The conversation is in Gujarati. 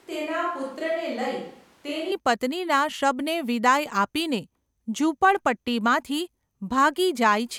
તેના પુત્રને લઈ, તેની પત્નીના શબને વિદાય આપીને, ઝૂંપડપટ્ટીમાંથી ભાગી જાય